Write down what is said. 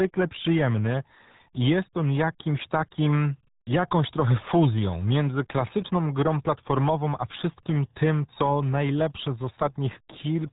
przyjemny i jest on jakimś takim jakąś trochę fuzją między klasyczną grą platformową, a wszystkim tym, co najlepsze z ostatnich kilku